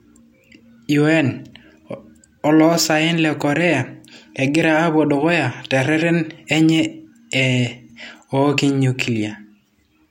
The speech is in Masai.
UN; oloosaen le Korea egira apuo dukuya te reten enye o kinyuklia'